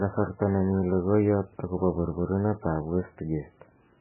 kasarta nemi logoiyot agopo burburenet ab westgate